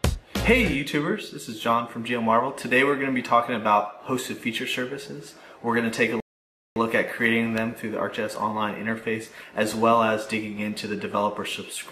Hey YouTubers, this is John from Geo Marvel. Today we're going to be talking about hosted feature services. We're going to take a look at creating them through the ArcGIS Online interface as well as digging into the developer subscription